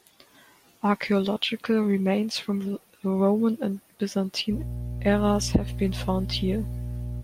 Archaeological remains from the Roman and Byzantine eras have been found here.